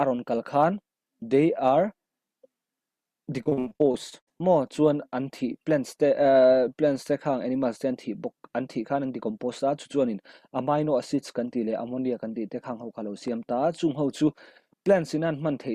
aron kal khan they are decompose mo chuan anti plants te uh, eh, plants te khang animals te an thi bok an thi khan an decompose ta chu chuanin amino acids kan ti le ammonia kan ti te khang ho khalo siam ta chung ho chu plants in an man thei